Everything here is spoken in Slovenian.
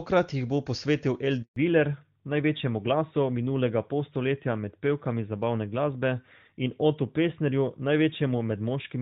Tokrat jih bo posvetil Eldi Viler, največjemu glasu minulega polstoletja med pevkami zabavne glasbe, in Otu Pestnerju, največjemu med moškimi